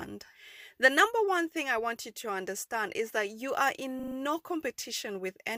The number one thing I want you to understand is that you are in no competition with